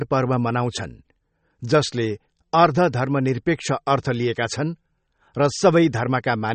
चाडपर्व मनाउँछन्, जसले अर्ध धर्मनिरपेक्ष अर्थ लिएका छन् र सबै धर्मका